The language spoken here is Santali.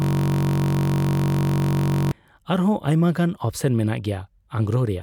ᱟᱨ ᱦᱚᱸ ᱟᱭᱢᱟ ᱜᱟᱱ ᱚᱯᱥᱮᱱ ᱢᱮᱱᱟᱜ ᱜᱮᱭᱟ ᱟᱸᱜᱨᱚᱯ ᱨᱮᱭᱟᱜ